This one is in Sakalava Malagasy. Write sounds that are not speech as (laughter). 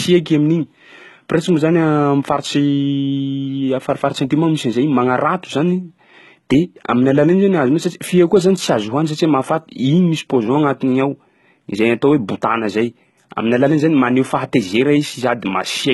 i amin'igny. Presque moa zany am'faritsy (hesitation) am'farifaritsy antimo agny misy an'izay, magnarato zany de amin'ny alalan'iny zany azonao satria fia koa zany tsy azo hohany satsia mahafaty, igny misy poison agnatiny igny ao, zay atao hoe botana zay, amin'ny alalan'iny zany maneho fahatezera izy sady masieky.